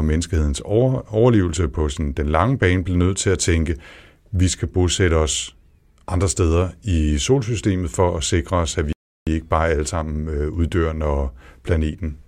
menneskehedens overlevelse på sådan den lange bane, bliver nødt til at tænke, vi skal bosætte os andre steder i solsystemet for at sikre os, at vi ikke bare alle sammen øh, uddør, når planeten